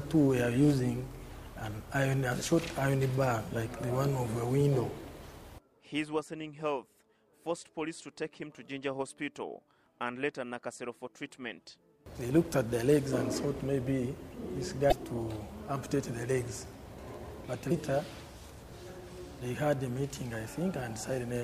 two were using an iron, a short iron bar, like the one of a window. His worsening health forced police to take him to ginger Hospital and later Nakasero for treatment. They looked at the legs and thought maybe this guy to amputate the legs. But later, they had a meeting, I think, and decided, hey,